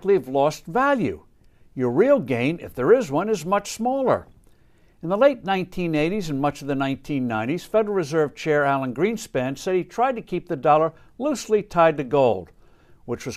have lost value. Your real gain, if there is one, is much smaller. In the late 1980s and much of the 1990s, Federal Reserve Chair Alan Greenspan said he tried to keep the dollar loosely tied to gold, which was